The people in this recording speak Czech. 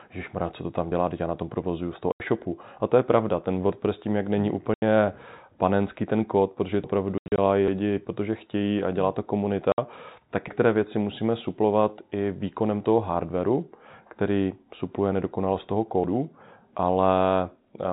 že rád co to tam dělá, teď já na tom provozuju toho shopu A to je pravda, ten WordPress tím, jak není úplně panenský ten kód, protože to opravdu dělají lidi, protože chtějí a dělá to komunita, tak některé věci musíme suplovat i výkonem toho hardwareu, který supluje nedokonalost toho kódu, ale eh,